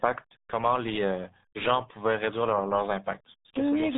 impacts, comment les gens pouvaient réduire leurs impacts? oui,